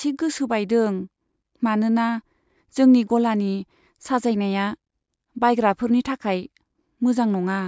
गोसो बायदों, मानोना जोंनि गलानि साजायनाया बायग्राफोरनि थाखाय मोजां नङा।